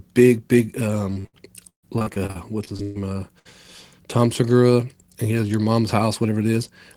big, big, um, like, uh, what's his name? Uh, Tom Segura, and he has your mom's house, whatever it is.